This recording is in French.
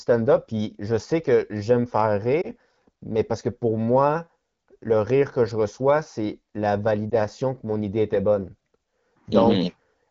stand-up, puis je sais que j'aime faire rire, mais parce que pour moi, le rire que je reçois, c'est la validation que mon idée était bonne. Mhm. Donc, je ne